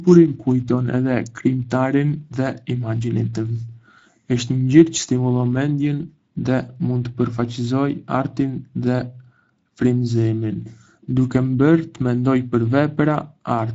Purpuri më kujton krijimtarinë dhe imagjinatën. Është një ngjyrë çë stimulon mendjen dhe mund të përfaçësojë artin dhe frymëzimin, duke më bërë të mendoj për vepra